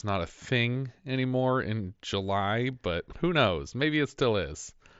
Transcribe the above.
not a thing anymore in July, but who knows? Maybe it still is.